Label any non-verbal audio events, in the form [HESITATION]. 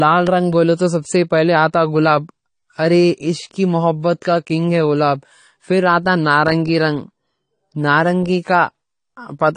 لال رنگ بولے تو سب سے پہلے آتا گلاب۔ ارے عشق کی محبت کا کنگ ہے گلاب، پھر آتا نارنگی رنگ۔ نارنگی [HESITATION] کا پتہ